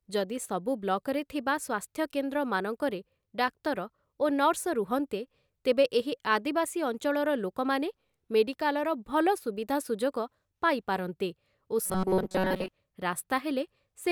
ଯଦି ସବୁ ବ୍ଲକରେ ଥିବା ସ୍ୱାସ୍ଥ୍ୟକେନ୍ଦ୍ରମାନଙ୍କରେ ଡାକ୍ତର ଓ ନର୍ସ ରୁହନ୍ତେ ତେବେ, ଏହି ଆଦିବାସୀ ଅଞ୍ଚଳର ଲୋକମାନେ ମେଡିକାଲର ଭଲ ସୁବିଧା ସୁଯୋଗ ପାଇପାରନ୍ତେ ଓ ସବୁ ଅଞ୍ଚଳରେ ରାସ୍ତା ହେଲେ,